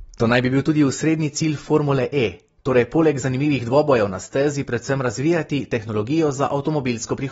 To naj bi bil tudi osrednji cilj formule E, torej poleg zanimivih dvobojev na stezi predvsem razvijati tehnologijo za avtomobilsko